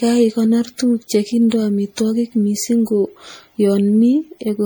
ikonor tuguk chekindo amitwogiik missing ko yon mi